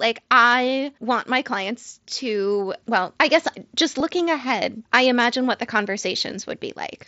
Like I want my clients to, well, I guess just looking ahead, I imagine what the conversations would be like,